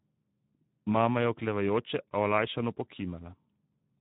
Mama je oklevajoče, a olajšano pokimala.